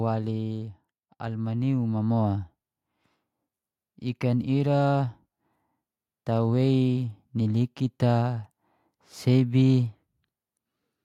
kuali almanium a mo, ikan ira tawei ni likit a sebi